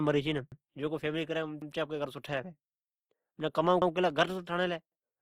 گھر آپکے ھوی